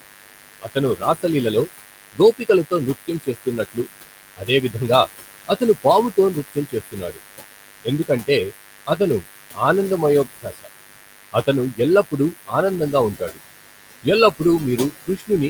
అతను రాసలీలలో గోపికలతో నృత్యం చేస్తున్నట్లు అదే, విధంగా అతను పాముతో నృత్యం చేస్తున్నాడు, ఎందుకంటే అతను ఆనందమయోభ్యాస, అతను ఎల్లప్పుడూ ఆనందంగా ఉంటాడు, ఎల్లప్పుడూ మీరు కృష్ణుని